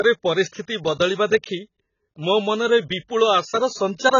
ପରିସ୍ଥିତି ବଦଳିବା ଦେଖି ମୋ ମନରେ ବିପୁଳ ଆଶାର ସଞ୍ଚାର